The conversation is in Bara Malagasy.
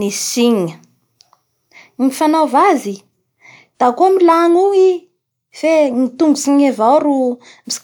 ny signe ny fanaova zy, da koa milagno io i fe ny tombotsin'igny avao ro